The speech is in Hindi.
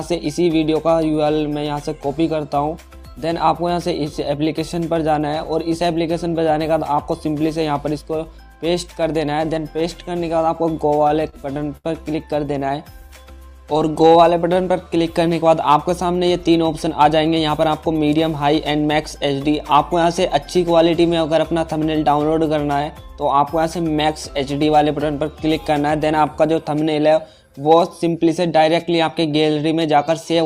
से इसी वीडियो का यू मैं यहाँ से कॉपी करता हूँ देन आपको यहाँ से इस एप्लीकेशन पर जाना है और इस एप्लीकेशन पर जाने के बाद आपको सिंपली से यहाँ पर इसको पेस्ट कर देना है देन पेस्ट करने के बाद आपको गो वाले बटन पर क्लिक कर देना है और गो वाले बटन पर क्लिक करने के बाद आपके सामने ये तीन ऑप्शन आ जाएंगे यहाँ पर आपको medium high and max H आपको यहाँ से अच्छी क्वालिटी में अगर अपना थंबनेल डाउनलोड करना है तो आपको यहाँ से मैक्स एच वाले बटन पर क्लिक करना है देन आपका जो थंबनेल है वो सिंपली से डायरेक्टली आपके गैलरी में जाकर सेव